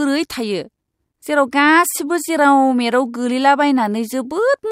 बोरै थायो, जेराव गासिबो जेराव मेराव गोलैलाबायनानै जोबोद